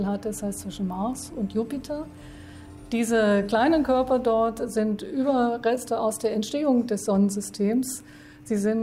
hat, das heißt zwischen Mars und Jupiter. Diese kleinen Körper dort sind Überreste aus der Entstehung des Sonnensystems. Sie sind